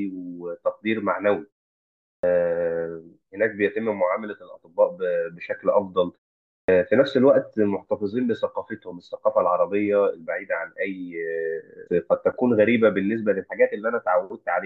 وتقدير معنوي آه، هناك بيتم معامله الاطباء ب- بشكل افضل آه، في نفس الوقت محتفظين بثقافتهم الثقافة العربية البعيدة عن أي قد تكون غريبة بالنسبة للحاجات اللي أنا اتعودت عليها